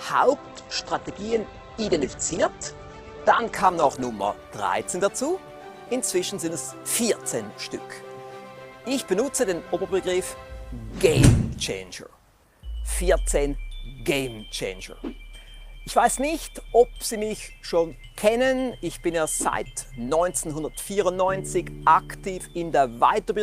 Hauptstrategien identifiziert, dann kam noch Nummer 13 dazu Inzwischen sind es 14 Stück. Ich benutze den Oberbegriff Game Changer. 14 Game Changer. Ich weiß nicht, ob Sie mich schon kennen. Ich bin ja seit 1994 aktiv in der